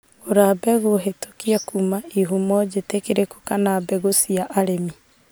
Gũra mbegũ hĩtũkie kuuma ihumo njĩtĩkĩrĩku kana mbegu cia arĩmi.